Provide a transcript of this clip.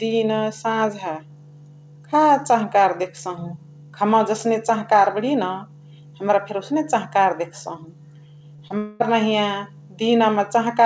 दिना साझा खा छहकार देख्सहु घमवा जसने छहकार बारीय ना हमरा फेनी ओसने छहकार देख्सहु । हमार नहिय दिना मा छहकार